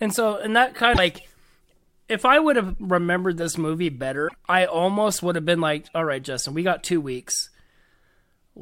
and so and that kind like if I would have remembered this movie better, I almost would have been like, all right, Justin, we got two weeks.